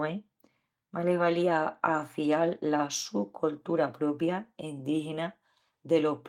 es? Más les valía afial la su coltura propia, endígina, delos